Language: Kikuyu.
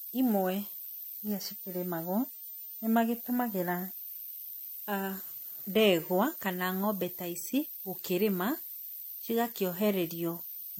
imwe iria cikĩrĩmagwo, nĩ magĩtũmagĩra ndegwa kana ng'ombe ta ici gũkĩrĩma cigakĩohererio